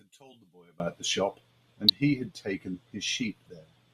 had told the boy about the shop, and he had taken his sheep there.